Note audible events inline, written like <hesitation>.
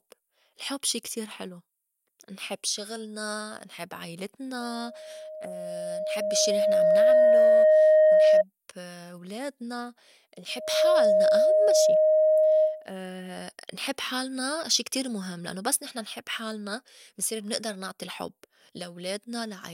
الحُب شي كتير حلو نحب شغلنا، نحب عيلتنا، <hesitation> نحب الشّي الّي نحن عم نعملو، نحب ولادنا، نحب حالنا أهمّا شي، <hesitation> نحب حالنا شي كتير مُهم لأنّو بس نحن نحب حالنا منصير منئدر نعطي الحُب لا ولادنا، لا